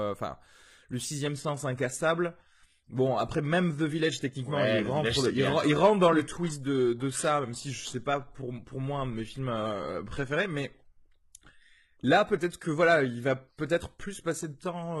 enfin, le sixième sens incassable. Bon, après, même The Village, techniquement, il, rentre, dans le twist de, de, ça, même si je sais pas pour, pour moi mes films préférés, mais Là, peut-être que voilà, il va peut-être plus passer de temps